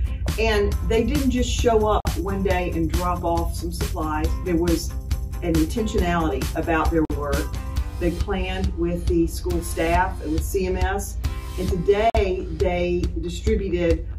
And they didn't just show up one day and drop off some supplies. There was an intentionality about their work. They planned with the school staff and with CMS. And today they distributed